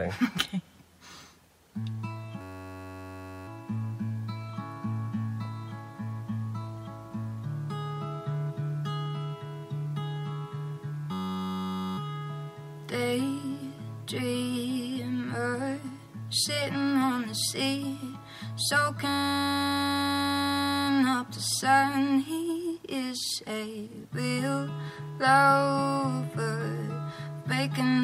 okay. Daydreamer sitting on the sea, soaking up the sun. He is a real lover. Waking